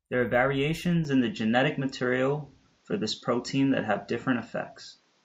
There are variations in the genetic material for this protein that have different effects.